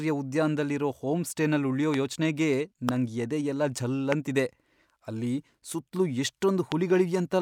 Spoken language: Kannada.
ಉದ್ಯಾನ್ದಲ್ಲಿರೋ ಹೋಮ್ಸ್ಟೇನಲ್ ಉಳ್ಯೋ ಯೋಚ್ನೆಗೇ ನಂಗ್ ಎದೆಯೆಲ್ಲ ಝಲ್ಲಂತಿದೆ.. ಅಲ್ಲಿ ಸುತ್ಲೂ ಎಷ್ಟೊಂದ್ ಹುಲಿಗಳಿವ್ಯಂತಲ್ಲ!